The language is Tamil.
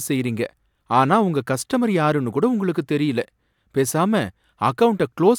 செய்யறீங்க ஆனா உங்க கஸ்டமர் யாருனு கூட உங்களுக்கு தெரியல, பேசாம அக்கவுண்ட்ட குளோஸ்